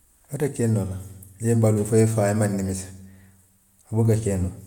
Wo te kee noo la i ye i faa i maŋ nimisa, wo buka kee noo